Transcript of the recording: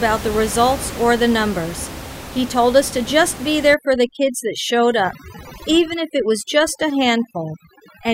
about the results or the numbers. He told us to just be there for the kids that showed up, even if it was just a handful. And